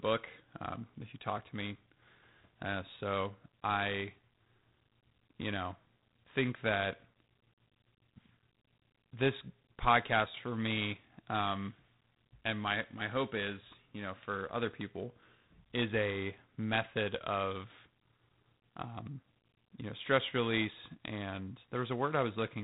book um, if you talk to me. Uh, so I, you know, think that this podcast for me, um, and my my hope is, you know, for other people, is a method of, um, you know, stress release. And there was a word I was looking